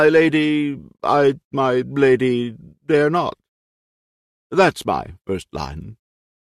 lady, I, my lady, dare not. That's my first line.